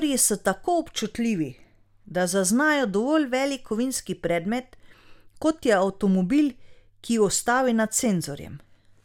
so tako občutljivi, da zaznajo dovolj velik kovinski predmet, kot je avtomobil, ki ustavi nad senzorjem.